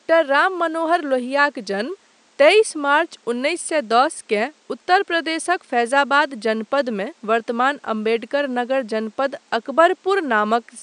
doctor Rammanohar लोहियाक जन्म तेइस मार्च उन्नैस सए दस केँ उत्तर प्रदेशक फैजाबाद जनपदमे वर्तमान अम्बेडकर नगर जनपद अकबरपुर नामक